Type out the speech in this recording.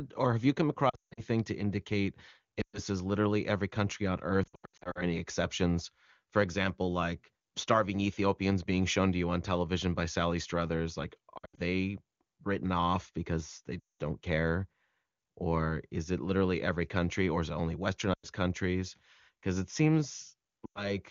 or have you come across anything to indicate if this is literally every country on earth or if there are any exceptions. For example, like starving Ethiopians being shown to you on television by Sally Struthers, like, are they written off because they don't care? Or is it literally every country or is it only westernized countries? Because it seems like